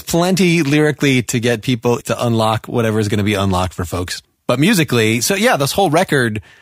plenty lyrically to get people to unlock whatever is going to be unlocked for folks. But musically, so yeah, this whole record,